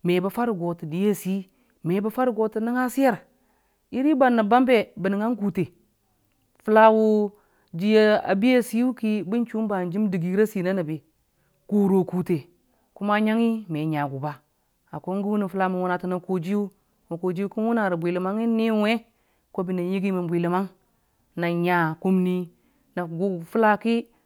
me bə fare go tə diya sei mebə fare go tə diya sei mebə fare go tə nəngnga swer iri bam nəb banbe ji a bi a seiki hanjim kadi dəgire a kʊna nəbbi kuro kute nyangngi me nyagu ba a ko gən wʊne fula mən wunatəna kojiyu mo kojiyu tugai kən wʊna rə bwi ləmangngi niyu we mo yəgi mən bwiləmangngi nan nga kumni na gʊ fula ki